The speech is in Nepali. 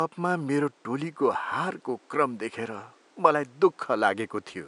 मेरो टोलीको हारको क्रम देखेर मलाई दुःख लागेको थियो।